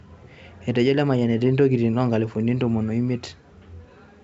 Etejo Lemayian etii intokitin o nkalifuni ntomomoni o emiet